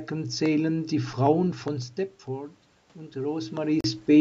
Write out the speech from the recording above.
Werken zählen "Die Frauen von Stepford" und "Rosemaries